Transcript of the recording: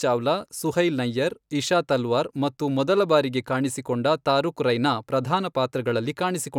ಚಾವ್ಲಾ, ಸುಹೈಲ್ ನಯ್ಯರ್, ಇಶಾ ತಲ್ವಾರ್ ಮತ್ತು ಮೊದಲಬಾರಿಗೆ ಕಾಣಿಸಿಕೊಂಡ ತಾರುಕ್ ರೈನಾ ಪ್ರಧಾನ ಪಾತ್ರಗಳಲ್ಲಿ